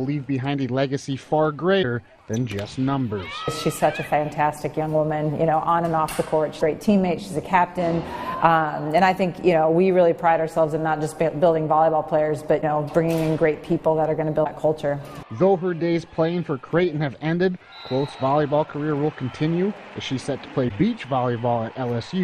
leave behind a legacy far greater than just numbers. She's such a fantastic young woman, you know, on and off the court. She's great teammate, she's a captain. Um, and I think, you know, we really pride ourselves in not just building volleyball players, but, know, bringing in great people that are going to build that culture. Though her days playing for Creighton have ended, Kloth's volleyball career will continue as she's set to play beach volleyball at LSU